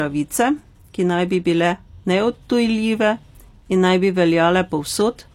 pravice, ki naj bi bile neodtujljive in naj bi veljale povsod